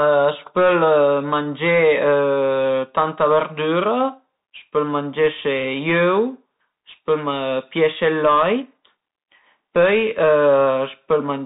a s'pöl mangé tanta verdüra, a s'pöl mangese i öu, a s'pöl piese ël lait, pöi a s'pöl